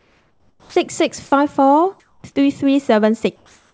six six five four three three seven six